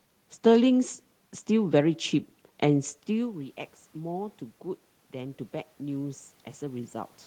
Sterling's still very cheap and still reacts more to good than to bad news as a result